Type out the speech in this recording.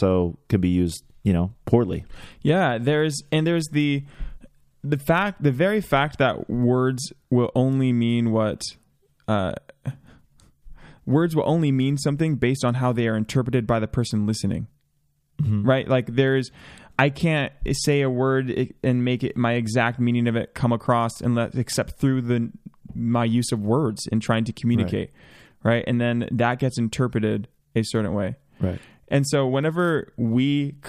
also can be used, you know, poorly. Yeah, there's and there's the the fact, the very fact that words will only mean what. Uh, words will only mean something based on how they are interpreted by the person listening. Mm-hmm. Right? Like there's I can't say a word and make it my exact meaning of it come across unless except through the my use of words in trying to communicate, right. right? And then that gets interpreted a certain way. Right. And so whenever we